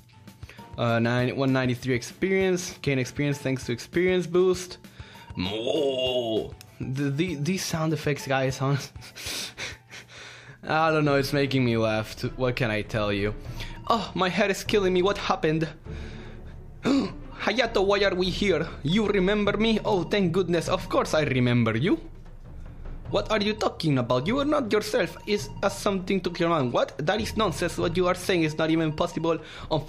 Uh, 9, 193 experience. Gain experience thanks to experience boost. Whoa! The, the, these sound effects, guys, huh? I don't know. It's making me laugh. What can I tell you? Oh, my head is killing me. What happened? Hayato, why are we here? You remember me? Oh, thank goodness. Of course I remember you. What are you talking about? You are not yourself. Is uh, something to your mind? What? That is nonsense. What you are saying is not even possible.